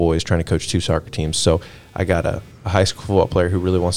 boys trying to coach two soccer teams. So I got a, a high school football player who really wants to